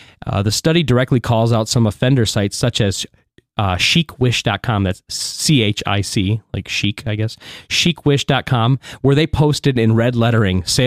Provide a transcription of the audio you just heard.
Uh, the study directly calls out some offender sites such as uh, chicwish.com. That's C H I C, like chic, I guess. Chicwish.com, where they posted in red lettering, sale